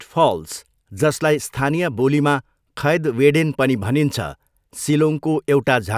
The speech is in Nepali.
फल्स, जसलाई स्थानीय बोलीमा खैद वेडेन पनि भनिन्छ, सिलोङको एउटा